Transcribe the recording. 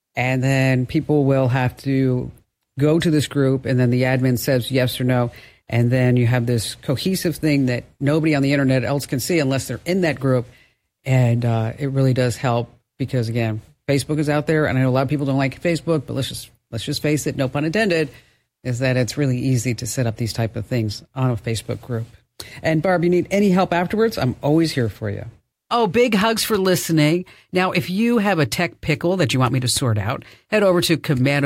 and then people will have to go to this group, and then the admin says yes or no. And then you have this cohesive thing that nobody on the internet else can see unless they're in that group and uh, it really does help because again, Facebook is out there, and I know a lot of people don't like Facebook, but let's just let's just face it, no pun intended, is that it's really easy to set up these type of things on a Facebook group. And Barb, you need any help afterwards? I'm always here for you. Oh, big hugs for listening. Now, if you have a tech pickle that you want me to sort out, head over to komando.com